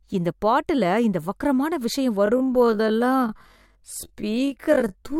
இந்த பாட்டுல இந்த வக்ரமான விஷயம் வரும் போதுலாம் ஸ்பீக்கரை